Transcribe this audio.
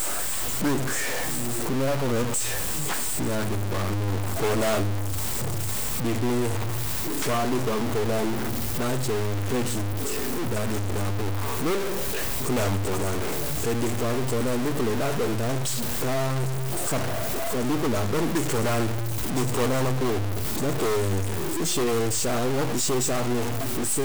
Dik ku ni a kuret, ni a dik ku a mɨ poo naan, dik ni, kwa dik kwa dik mɨ poo naan, ɗaa kyel retyit, a dik ku a ni a kuret, ku a ni a mɨpoo naan, pe dik ku a ni a mɨ poo naan, mbi ku le ɗaa ɗom, ta kat, mbi ku le ɗaa ɗom dik poo naan, dik poo naan mop pe she shar, mop ɗi she shar ni be sai